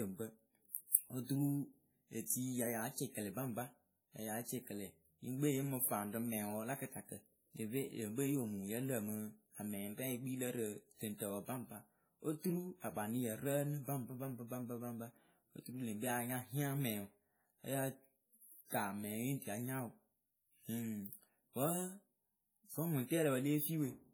tɨ ŋ pǝ. oturu etii ya yáa cɛkɛlɛ baŋpa. Ya yáa cɛkɛlɛ, yɨŋkpee yɨ ŋ mɨ faŋ rɨ mɛŋwǝ la kɨtakǝ, debe yɨŋkpee yoo mumu yǝ lǝmɨ amɛŋyɨrɛŋ yǝ kpii lǝ rɨ tɨŋtǝǝwǝ baŋpa. Oturu akpanɨɩ yǝ rǝǝnɨ baŋpa, baŋpa, baŋpa, oturu leŋkee ya yáa hiaŋ mɛŋwʊ ya yáa ta mɛŋwʊ yɨŋ tɨ ya nya wʊ. Vǝ́ wʊŋtɛɛ lǝ pǝ lée fii we,